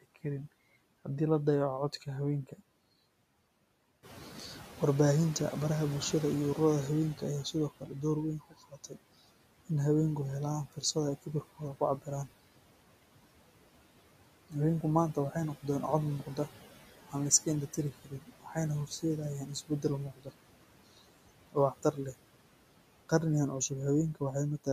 karin haddii la dayaco codka haweenka. Warbaahinta, baraha bulshada, iyo ururada haweenka ayaa sidoo kale door weyn ka qaatay in haweenku helaan fursado ay fikirkooda ku cabbiraan. Haweenku maanta waxay noqdeen cod muuqda oo aan la iska indhatiri karin, waxayna horseedayaan isbeddel muuqda oo waxtar leh. Qarnigan cusub, haweenka waxay